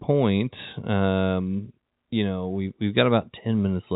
point, um, you know, we, we've got about 10 minutes